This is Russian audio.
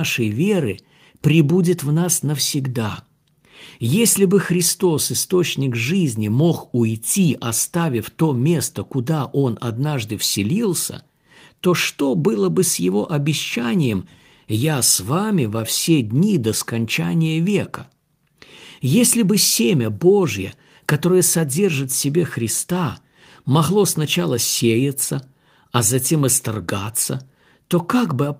нашей веры – пребудет в нас навсегда. Если бы Христос, источник жизни, мог уйти, оставив то место, куда Он однажды вселился, то что было бы с Его обещанием «Я с вами во все дни до скончания века»? Если бы семя Божье, которое содержит в себе Христа, могло сначала сеяться, а затем исторгаться, то как бы